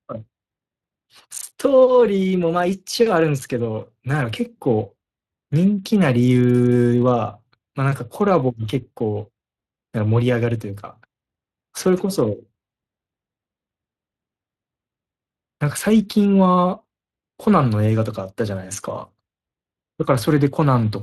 はいストーリーもまあ一応あるんですけど、なんやろ、結構人気な理由は、まあなんかコラボが結構なんか盛り上がるというか、それこそ、なんか最近はコナンの映画とかあったじゃないですか。だからそれでコナンと